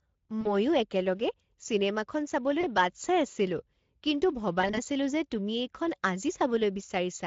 মইও একেলগে চিনেমাখন চাবলৈ বাট চাই আছিলোঁ, কিন্তু ভবা নাছিলো যে তুমি এইখন আজি চাবলৈ বিচাৰিছা,